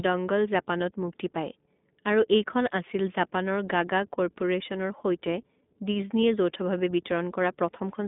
ডংগল জাপানত মুক্তি পায় আৰু এইখন আছিল জাপানৰ গাগা কৰ্পৰেশ্যনৰ সৈতে ডিজনীয়ে যৌথভাৱে বিতৰণ কৰা প্ৰথমখন